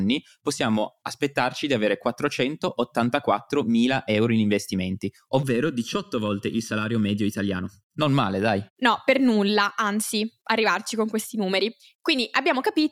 anni, possiamo aspettarci di avere 484 mila euro in investimenti, ovvero 18 volte il salario medio italiano. Non male, dai. No, per nulla, anzi, arrivarci con questi numeri. Quindi abbiamo capito